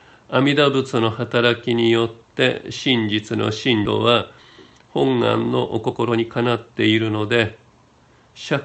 阿弥陀仏の働きによって真実の信人は本願のお心にかなっているので釈